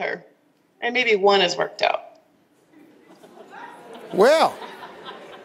her and maybe one has worked out. Well,